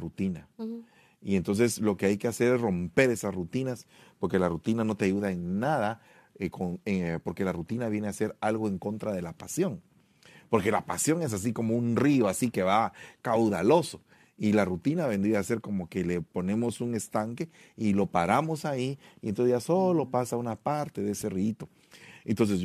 rutina. Y entonces lo que hay que hacer es romper esas rutinas, porque la rutina no te ayuda en nada, eh, eh, porque la rutina viene a ser algo en contra de la pasión. Porque la pasión es así como un río, así que va caudaloso. Y la rutina vendría a ser como que le ponemos un estanque y lo paramos ahí y entonces ya solo pasa una parte de ese rito. Entonces